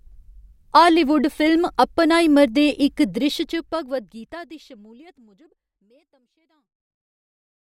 Hollywood film 'Oppenheimer' दे इक द्रिश्श च भगवद गीता दी शमूलियत मूजब में तमशे दा आं।